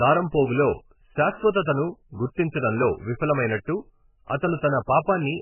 దారంపోగులో శాశ్వతతను గుర్తించడంలో విఫలమైనట్టు అతను తన పాపాన్ని